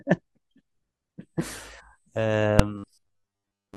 آم،